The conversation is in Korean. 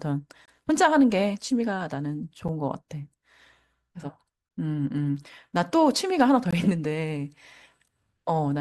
아무튼, 혼자 하는 게 취미가 나는 좋은 것 같아. 그래서, 음, 음. 나 또 취미가 하나 더 있는데, 어,